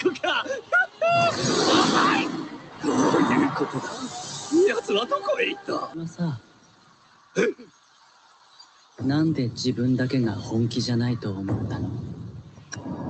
かやったどういうことだ奴はどこへ行った今さえっなんで自分だけが本気じゃないと思ったの